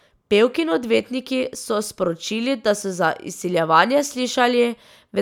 Pevkini odvetniki so sporočili, da so za izsiljevanje slišali,